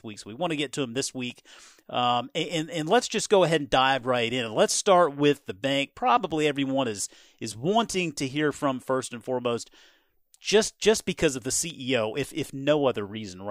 week, so we want to get to them this week. Um, and, and let's just go ahead and dive right in. Let's start with the bank. Probably everyone is is wanting to hear from first and foremost just just because of the CEO, if if no other reason,